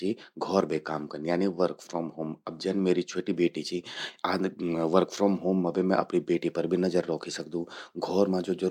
चि घौर बे काम कन। यानी वर्क फ्रॉम होम। अब जन म्येरि छ्वोटि बेटी चि, वर्क फ्रॉम होम मां बे मैं अपरि बेटि पर भि नजर रौख सकदू। घौर मां ज्वो